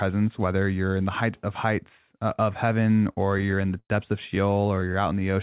presence, whether you're in the height of heights uh, of heaven, or you're in the depths of Sheol, or you're out in the